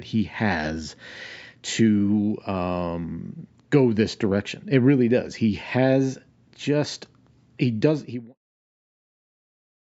he has to um, go this direction. It really does. He has just he does he he is a team player